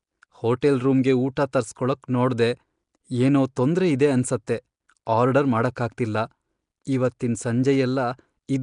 Hotel ರೂಮ್ಗೇ ಊಟ ತರ್ಸ್ಕೊಳಕ್ ನೋಡ್ದೆ, ಏನೋ ತೊಂದ್ರೆ ಇದೆ ಅನ್ಸತ್ತೆ, ಆರ್ಡರ್ ಮಾಡಕ್ಕಾಗ್ತಿಲ್ಲ. ಇವತ್ತಿನ್ ಸಂಜೆಯೆಲ್ಲ